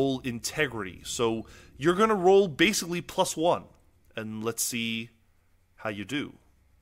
integrity. So you're going to roll basically plus one. And let's see how you do.